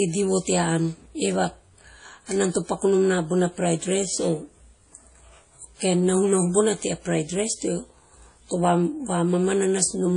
redi vo tea ann, eve a hanan to paku nom na bona fried rice to vamamana nasu nom